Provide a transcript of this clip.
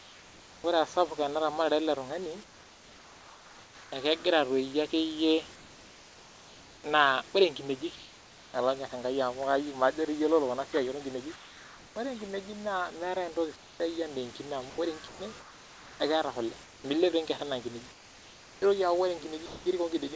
ore aa sapuk ena ramatare e tung'ani, ekegira toi akeyie, naa ore nkinejik olonyorr enkai majo toi iyiololo ena siai oo nkinejik, ore inkinejik naa meetae entoki sidai enaa enkine amu ore enkine ekeeta kule. Milep taa enkerr enaa inkineji. Nitoki aaku ore nkiri oo nkinejik